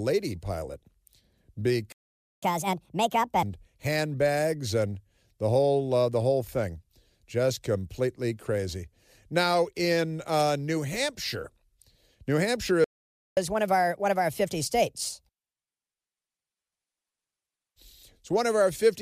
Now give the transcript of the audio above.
lady pilot because and makeup and handbags and the whole uh, the whole thing, just completely crazy. Now in uh, New Hampshire, New Hampshire is one of our one of our fifty states. It's one of our fifty